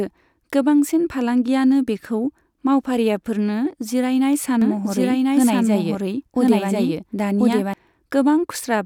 गोबांसिन फालांगियानो बेखौ मावफारियाफोरनो जिरयानाय सान महरै होनाय जायो, अदेबानि, दानिया गोबां खुस्रा